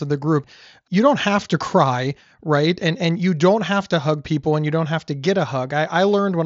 of the group. You don't have to cry, right? And and you don't have to hug people and you don't have to get a hug. I, I learned when